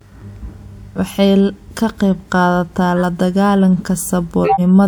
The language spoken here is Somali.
Waxay ka qaybqaadataa la dagaalanka saboolnimada